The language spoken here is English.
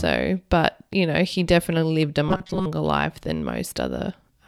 So, but you know, he definitely lived a much longer life than most other